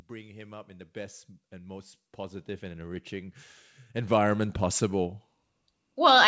bring him up in the best and most positive and enriching environment possible. Well, I